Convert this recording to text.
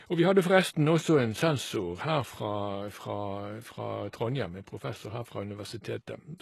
Og vi hadde forresten også en sensor her fra fra fra Trondhjem, en professor her fra universitetet,